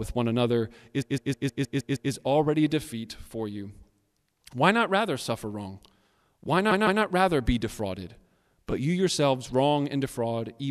with one another is already a defeat for you. Why not rather suffer wrong? Why not rather be defrauded? But you yourselves wrong and defraud